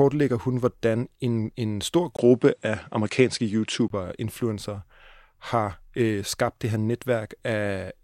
kortlægger hun, hvordan en, en stor gruppe af amerikanske YouTubere, influencer, har øh, skabt det her netværk af,